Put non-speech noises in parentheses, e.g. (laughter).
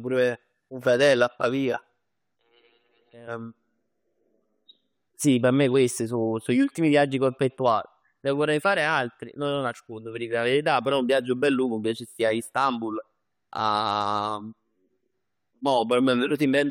pure un fratello a Pavia. (hesitation) Sì p' me questi so gli ultimi viaggi che ho effettuato. Ne vorrei fare altri, non lo nascono v' dic 'a verità, però un viaggio, un bel luogo, m' piacess 'a ji 'a Istanbul. (hesitation) A, mo m' è venuto in mente